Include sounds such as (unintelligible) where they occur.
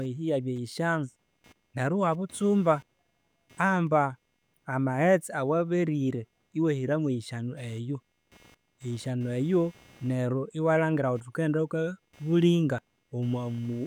iyibya yisyano neryo iwa butsumba. Ahamba amaghetse, (unintelligible) iwahira mwa yisyano eyo, eyisyano eyo neryo iwalhngira uthi ghukaenda uka bulinga omwa